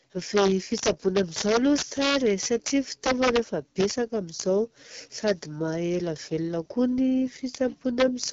ny fitsaboana amizao aloha tsara e. Satria fitaovana efa betsaka amizao sady maha-ela velona koa ny fitsaboana amizao.